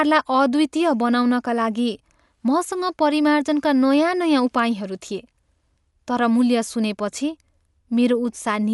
कारलाई अद्वितीय बनाउनका लागि मसँग परिमार्जनका नयाँ नयाँ उपायहरू थिए, तर मूल्य सुनेपछि, मेरो उत्साह